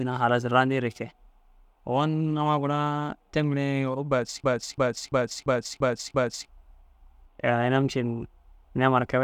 ginna halas randire ke. Ogon amma gura te mire oruba ru gisidi ai ina mišil ina markab